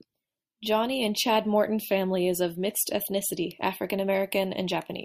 Johnnie and Chad Morton family is of mixed ethnicity, African-American and Japanese.